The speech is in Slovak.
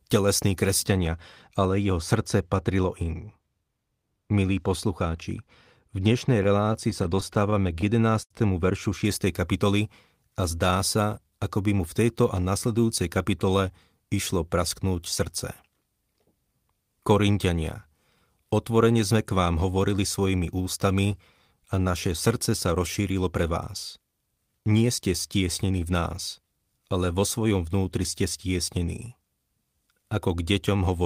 telesní kresťania, ale jeho srdce patrilo im. Milí poslucháči, v dnešnej relácii sa dostávame k 11. veršu 6. kapitoly a zdá sa, ako by mu v tejto a nasledujúcej kapitole išlo prasknúť srdce. Korintiania. Otvorene sme k vám hovorili svojimi ústami a naše srdce sa rozšírilo pre vás. Nie ste stiesnení v nás, ale vo svojom vnútri ste stiesnení ako k deťom